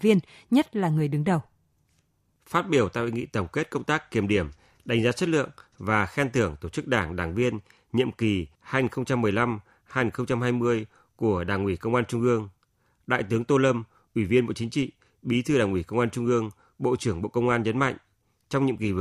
viên, nhất là người đứng đầu. Phát biểu tại hội nghị tổng kết công tác kiểm điểm, đánh giá chất lượng và khen thưởng tổ chức đảng đảng viên nhiệm kỳ 2015-2020 của Đảng ủy Công an Trung ương, Đại tướng Tô Lâm, Ủy viên Bộ Chính trị, Bí thư Đảng ủy Công an Trung ương, Bộ trưởng Bộ Công an nhấn mạnh, trong nhiệm kỳ vừa